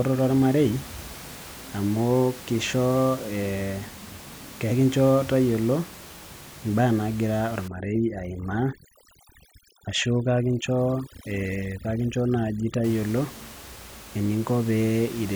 ormarei amu kisho ee kakincho tayiolo imbaa naagira ormarei aimaa ashu kakincho ee kakincho naaji tayiolo eninko pee